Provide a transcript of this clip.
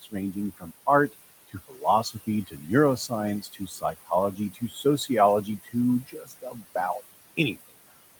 ranging from art to philosophy to neuroscience to psychology to sociology to just about anything,